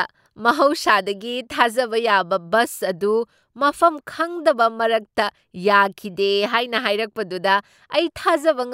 ꯃꯍꯧꯁꯥꯗꯒꯤ ꯊꯥꯖꯕ ꯌꯥꯕ ꯕꯁ ꯑꯗꯨ ꯃꯐꯝ ꯈꯪꯗꯕ ꯃꯔꯛꯇ ꯌꯥꯈꯤꯗꯦ ꯍꯥꯏꯅ ꯍꯥꯏꯔꯛꯄꯗꯨ ꯑꯩ ꯊꯥꯖꯕ